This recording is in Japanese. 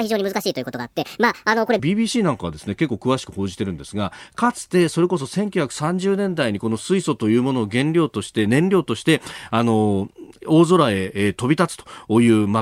非常に難しいということがあって、まあ、あの、これ BBC なんかはですね、結構詳しく報じてるんですが、かつてそれこそ1930年代にこの水素というものを原料として、燃料として、あの、大空へ、え飛び立つという、まあ、